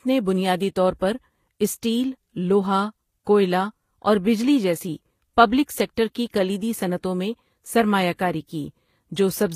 نے بنیادی طور پر اسٹیل، لوہا، کوئلہ اور بجلی جیسی پبلک سیکٹر کی کلیدی صنعتوں میں سرمایہ کاری کی، جو